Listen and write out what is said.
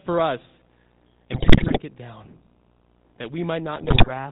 for us, and you drank it down, that we might not know wrath,